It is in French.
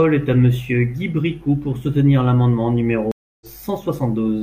est à Monsieur Guy Bricout, pour soutenir l’amendement numéro cent soixante-douze.